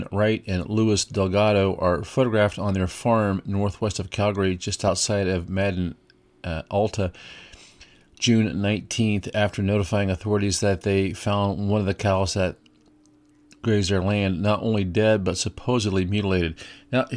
Wright and Louis Delgado are photographed on their farm northwest of Calgary, just outside of Madden, uh, Alta, June 19th, after notifying authorities that they found one of the cows that grazed their land not only dead but supposedly mutilated. Now,